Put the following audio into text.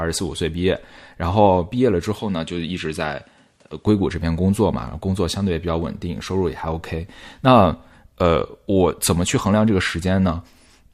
十四五岁毕业。然后毕业了之后呢，就一直在呃硅谷这边工作嘛，工作相对也比较稳定，收入也还 OK。那呃，我怎么去衡量这个时间呢？